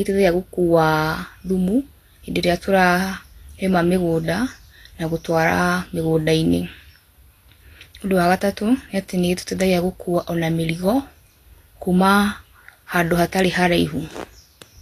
gĩtũteithagia gũkuua thumu hĩndĩ ĩrĩa tũrarĩma mĩgũnda, na gũtwara mĩgũnda-inĩ, ũndũ wa gatatũ, nĩ atĩ nĩ gĩtũteithagia gũkuua ona mĩrigo, kuma handũ hatarĩ haraihu.